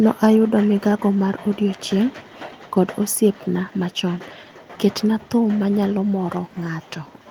ayudo migago mar odiechieng' kod osiepna machon, ketna thum manyalo moro ng'ato